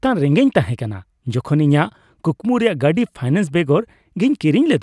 ᱪᱮᱛᱟᱱ ᱨᱮᱜᱮᱧ ᱛᱟᱦᱮᱸ ᱠᱟᱱᱟ ᱡᱚᱠᱷᱚᱱ ᱤᱧᱟᱹᱜ ᱠᱩᱠᱢᱩ ᱨᱮᱭᱟᱜ ᱜᱟᱹᱰᱤ ᱯᱷᱟᱭᱱᱟᱱᱥ ᱵᱮᱜᱚᱨ ᱜᱮᱧ ᱠᱤᱨᱤᱧ ᱞᱮᱫᱟ